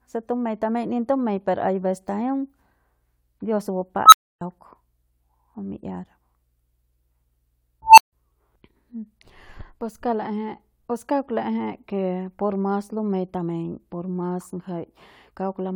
se tumei tameiñ ni tumei per aives tajeung dios bupa'aik kauk mi'ia. Pues kauk la'eje pues kauk la'eje ke pur mas lumei tameiñ por mas ngjai kauk